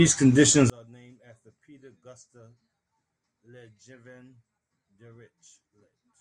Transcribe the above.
These conditions are named after Peter Gustav Lejeune Dirichlet.